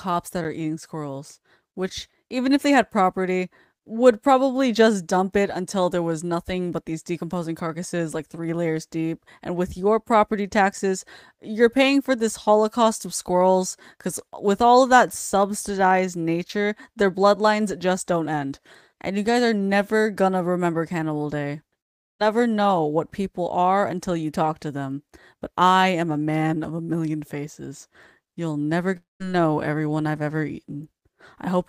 cops that are eating squirrels, which, even if they had property, would probably just dump it until there was nothing but these decomposing carcasses like three layers deep. And with your property taxes, you're paying for this holocaust of squirrels because with all of that subsidized nature, their bloodlines just don't end. And you guys are never gonna remember Cannibal Day. never know what people are until you talk to them. But I am a man of a million faces. You'll never know everyone I've ever eaten. I hope